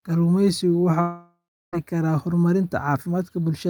Kalluumaysigu waxa tari karaa horumarinta caafimaadka bulshada.